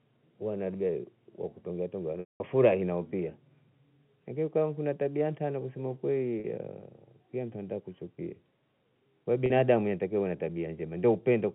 uwa nawaambia wakutogatoga wafurahi pia lakini kama huna tabia ntana kusema kweli nkila mtu atakuchukia, kwa hiyo binadamu unatakiwa uwe na tabia njema ndio upendo